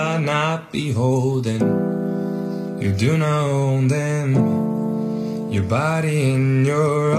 are not beholden. You do not own them. Your body and your